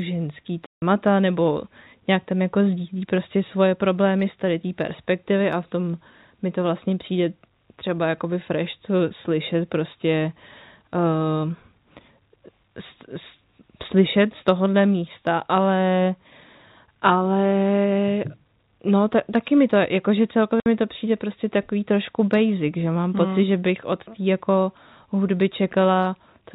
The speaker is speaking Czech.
ženský témata nebo nějak tam jako sdílí prostě svoje problémy z tady té perspektivy a v tom mi to vlastně přijde třeba jakoby fresh to slyšet prostě uh, z, z slyšet z tohohle místa, ale, ale no ta, taky mi to, jakože celkově mi to přijde prostě takový trošku basic, že mám pocit, mm. že bych od té jako hudby čekala